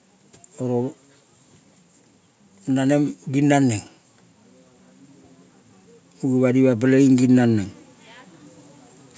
oro naneng ginan neng muge banima peleing ginen neng